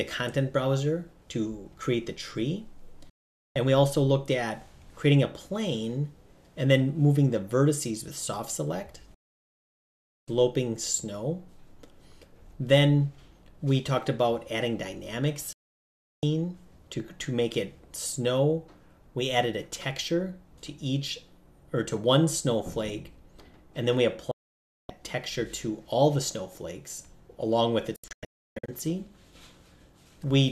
content browser to create the tree. And we also looked at creating a plane and then moving the vertices with soft select sloping snow. Then we talked about adding dynamics scene to, to make it snow. We added a texture to each or to one snowflake and then we applied that texture to all the snowflakes along with its transparency. We